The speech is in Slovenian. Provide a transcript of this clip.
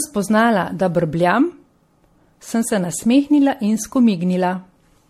spoznala, da brbljam, sem se nasmehnila in skomignila.